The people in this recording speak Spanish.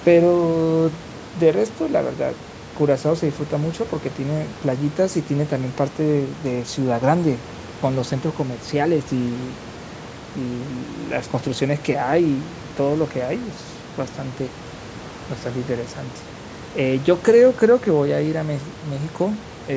Pero de resto, la verdad, Curazao se disfruta mucho porque tiene playitas y tiene también parte de, de Ciudad Grande, con los centros comerciales y, y las construcciones que hay y todo lo que hay es bastante... Bastante interesante. Eh, yo creo, creo que voy a ir a Mex- México,